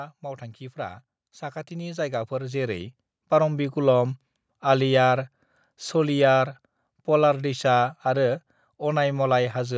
मावथांखिफ्रा साखाथिनि जायगाफोर जेरै परम्बिकुलम, अलियार, शोलियर, पलार दैसा आरो अनायमलाई हाजोआव